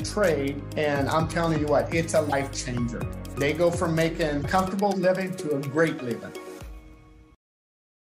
trade. And I'm telling you what, it's a life changer. They go from making comfortable living to a great living.